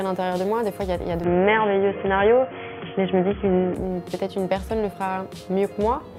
à l'intérieur de moi. Des fois, il y, a de merveilleux scénarios, mais je me dis qu'une peut-être une personne le fera mieux que moi.